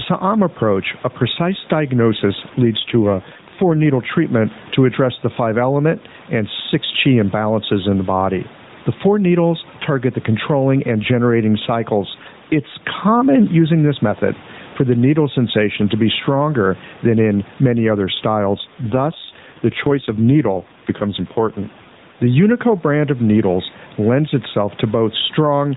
Sa'am approach, a precise diagnosis leads to a four needle treatment to address the five element and six chi imbalances in the body. The four needles target the controlling and generating cycles. It's common using this method for the needle sensation to be stronger than in many other styles. Thus, the choice of needle becomes important. The Unico brand of needles lends itself to both strong